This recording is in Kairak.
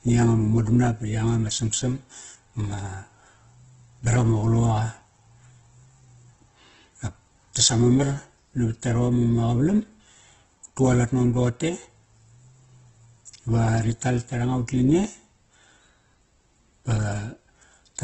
ni yanga ma samsam. BA ma, berak ama qaloqaqa. Dap, tes ama mar navat yarom ama qavalam, ut tualat nom doqote, va ri tal yaranga ut lange ba